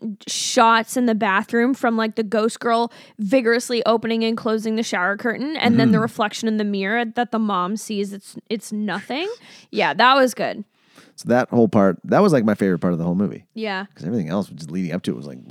shots in the bathroom from like the ghost girl vigorously opening and closing the shower curtain, and then the mm-hmm. reflection in the mirror that the mom sees it's it's nothing. Yeah, that was good. So that whole part, that was like my favorite part of the whole movie Yeah, because everything else, which leading up to it, was like,